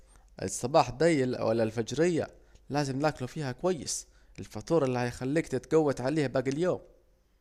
الصباح دي ولا الفجري لازم ناكلوا فيها كوبس، الفطور الي هيخليك تتجوت عليه باجي اليوم